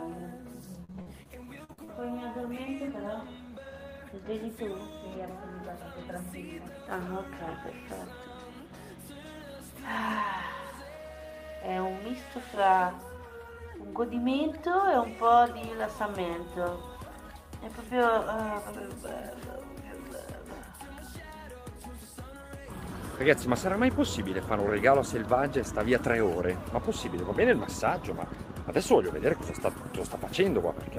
Poi mi addormento però. Ti svegli tu, vediamo se mi guardate tranquilla. Ah ok, perfetto. Ah è un misto fra un godimento e un po' di rilassamento è proprio ah, Ragazzi, ma sarà mai possibile fare un regalo a Selvaggia e sta via tre ore? Ma possibile, va bene il massaggio, ma adesso voglio vedere cosa sta, cosa sta facendo qua, perché non è